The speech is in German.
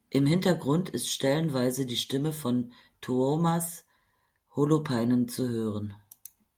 Im Hintergrund ist stellenweise die Stimme von Tuomas Holopainen zu hören.